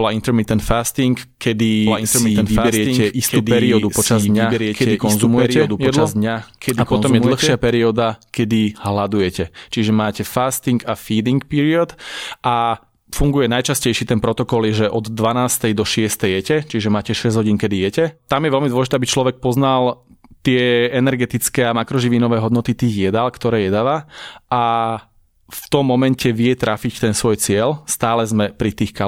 volá intermittent fasting, kedy si vyberiete istú periódu počas dňa, kedy konzumujete jedlo a potom je dlhšia perióda, kedy hľadujete. Čiže máte fasting a feeding period a funguje najčastejší ten protokol je, že od 12. do 6. jete, čiže máte 6 hodín, kedy jete. Tam je veľmi dôležité, aby človek poznal tie energetické a makroživinové hodnoty tých jedál, ktoré jedáva a v tom momente vie trafiť ten svoj cieľ. Stále sme pri tých